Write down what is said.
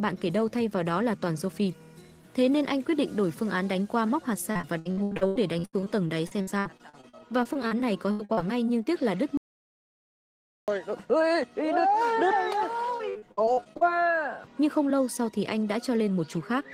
bạn kể đâu thay vào đó là toàn rô phi. Thế nên anh quyết định đổi phương án đánh qua móc hạt xả và đánh hố đấu để đánh xuống tầng đáy xem sao. Và phương án này có hiệu quả ngay nhưng tiếc là đứt Ôi, ôi, đứt, đứt, tốt quá. Nhưng không lâu sau thì anh đã cho lên một chú khác.